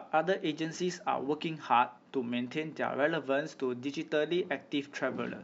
other agencies are working hard to maintain their relevance to digitally active travellers